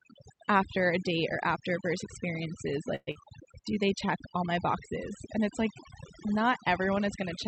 after a date or after first experiences, like, do they check all my boxes? And it's like, not everyone is going to